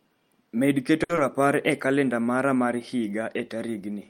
Med keto rapar e kalenda mara mar higa e tarigni